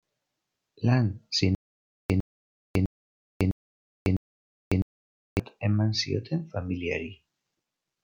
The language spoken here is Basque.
Lan bat eman zioten familiari.